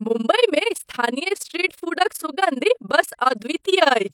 मुम्बईमे स्थानीय स्ट्रीट फूडक सुगन्धि बस अद्वितीय अछि!